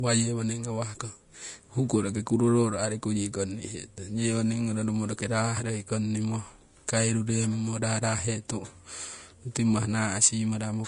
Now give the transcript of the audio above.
Uwa yewoning ngawahko huku roki kurororo arikuyi kongnihe tong, yewoning ngoromo roki raahroi kongnimo kairuremmo rarah hee tu'u hoyori timah naasimaramo